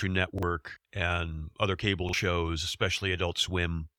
Network and other cable shows, especially Adult Swim,